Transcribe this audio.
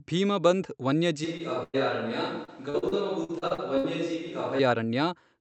ಭೀಮಬಂಧ್ ವನ್ಯಜೀವಿ ಅಭಯಾರಣ್ಯ, ಗೌತಮ ಬುದ್ಧ ವನ್ಯಜೀವಿ ಅಭಯಾರಣ್ಯ,